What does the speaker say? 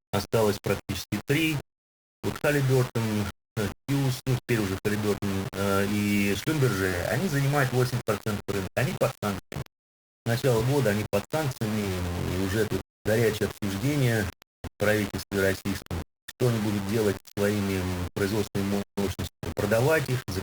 осталось практически 3 вот Халибертон, э, Хьюз, ну теперь уже Халибертон э, и Шлюмберже, они занимают 80% рынка, они под санкциями. С начала года они под санкциями, и уже тут горячее обсуждение в правительстве российском, что они будут делать со своими производственными мощностями, продавать их,